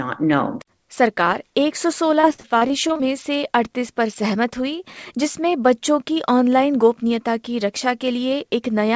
not known. सरकार 116 सिफारिशों में से 38 पर सहमत हुई जिसमें बच्चों की ऑनलाइन गोपनीयता की रक्षा के लिए एक नया